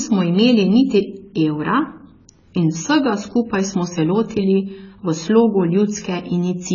nismo imeli niti evra in vsega skupaj smo se lotili v slogu ljudske